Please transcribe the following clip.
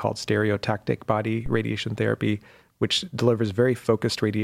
called stereotactic body radiation therapy, which delivers very focused